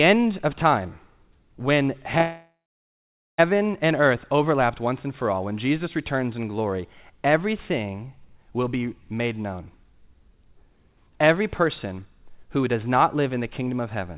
end of time, when heaven and earth overlapped once and for all, when Jesus returns in glory, everything will be made known. Every person who does not live in the kingdom of heaven